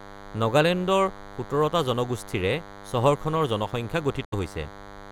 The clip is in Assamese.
নগালেণ্ডৰ ১৭টা জনগোষ্ঠীৰে চহৰখনৰ জনসংখ্যা গঠিত হৈছে।